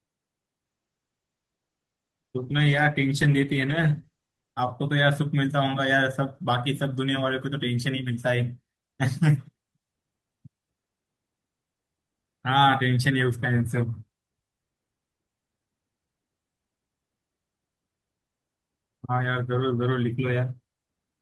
सुख में यार टेंशन देती है ना आपको तो यार सुख मिलता होगा यार सब बाकी सब दुनिया वाले को तो टेंशन ही मिलता है हाँ टेंशन ही है उसका आंसर हाँ यार जरूर जरूर लिख लो यार